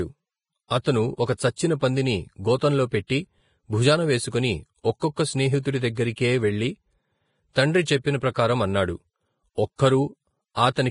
అతను ఒక చచ్చిన పందిని గోతంలో పెట్టి భుజానవేసుకుని ఒక్కొక్క స్నేహితుడి దగ్గరికే వెళ్ళి తండ్రి చెప్పిన ప్రకారం అన్నాడు. ఒక్కరూ ఆతనికి